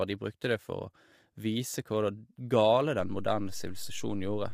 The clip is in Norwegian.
Og de brukte det for å vise hvorda galt den moderne sivilisasjonen gjorde.